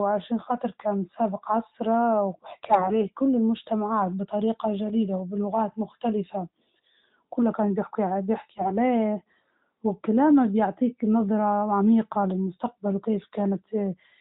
استسلمت للظروف، هذا الشي يعطيني دافع بشدة. هذا الشيء